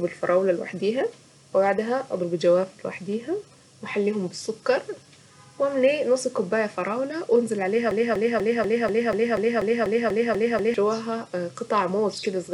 الفراولة لوحديها وبعدها اضرب الجوافة لوحديها واحليهم بسكر واملي نص كباية فراولة وانزل عليها جواها قطع موز كده